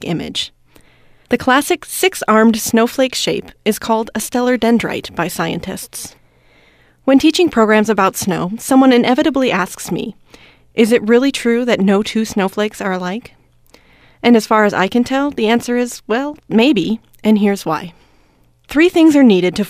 image. The classic six armed snowflake shape is called a stellar dendrite by scientists. When teaching programs about snow, someone inevitably asks me, Is it really true that no two snowflakes are alike? And as far as I can tell, the answer is well, maybe, and here's why. Three things are needed to